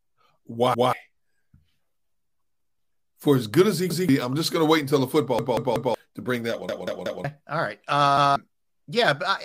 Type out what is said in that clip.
why? For as good as he could be, I'm just going to wait until the football segment to bring that one up. Okay. All right. Um, yeah. But I,